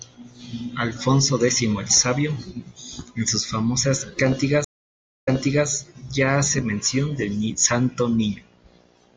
Alfonso X el Sabio, en sus famosas "Cantigas" ya hace mención del Santo Niño.